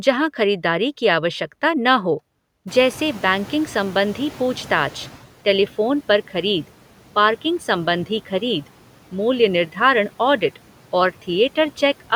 जहाँ खरीदारी की आवश्यकता न हो, जैसे बैंकिंग सम्बन्धी पूछताछ, टेलीफोन पर खरीद, पार्किंग सम्बन्धी खरीद, मूल्य निर्धारण ऑडिट और थिएटर चेक